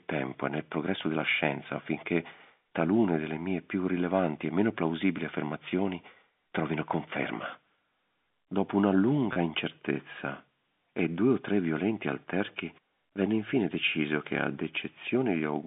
tempo e nel progresso della scienza affinché talune delle mie più rilevanti e meno plausibili affermazioni trovino conferma. Dopo una lunga incertezza e due o tre violenti alterchi, venne infine deciso che, ad eccezione di